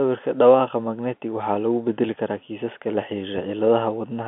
Sawirka dhawaaqa magnetic waxaa lagu bedeli karaa kiisaska la xiriira cilladaha wadnaha